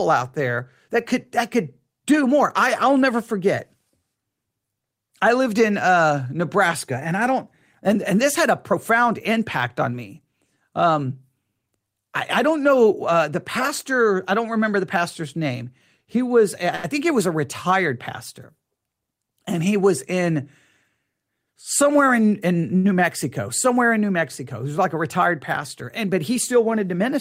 out there that could that could do more. I, I'll never forget. I lived in uh, Nebraska, and I don't and and this had a profound impact on me. Um, I, I don't know uh, the pastor. I don't remember the pastor's name. He was, I think, he was a retired pastor, and he was in somewhere in, in New Mexico, somewhere in New Mexico, he was like a retired pastor. And but he still wanted to